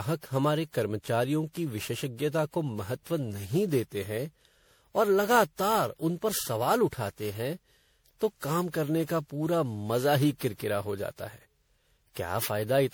ग्राहक हमारे कर्मचारियों की विशेषज्ञता को महत्व नहीं देते हैं और लगातार उन पर सवाल उठाते हैं तो काम करने का पूरा मज़ा ही किरकिरा हो जाता है। क्या फ़ायदा